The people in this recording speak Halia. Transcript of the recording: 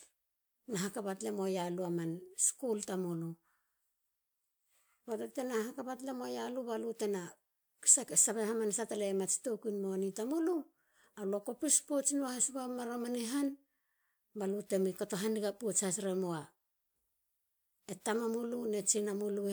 hakapa tala moia lu man skul tamulu. balu te sebe tale mua tokui moni tamulu. alue kopis noa has wamo romani han balutemi kato haniga potsemua tama mulu na tsina mulu.